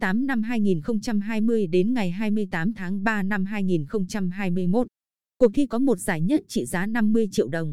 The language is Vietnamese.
8 năm 2020 đến ngày 28 tháng 3 năm 2021. Cuộc thi có một giải nhất trị giá 50 triệu đồng,